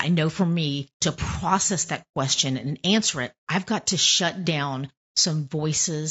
I know for me to process that question and answer it, I've got to shut down some voices